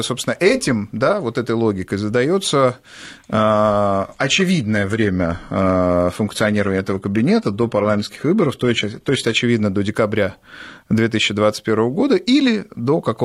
собственно, этим, да, вот этой логикой задается а, очевидное время а, функционирования этого кабинета до парламентских выборов, то есть, то есть, очевидно, до декабря 2021 года или до какого-то